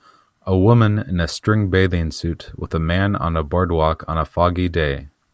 A woman in a string bathing suit with a man on a boardwalk on a foggy day.